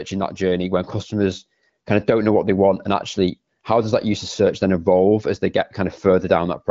in that journey when customers kind of don't know what they want and actually how does that use of search then evolve as they get kind of further down that